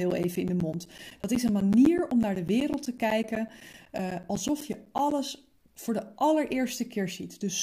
heel even in de mond. Dat is een manier om naar de wereld te kijken eh, alsof je alles voor de allereerste keer ziet. Dus